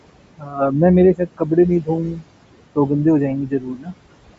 आ, मैं मेरे शायद कपड़े नहीं धोऊं तो गंदे हो जाएंगे जरूर ना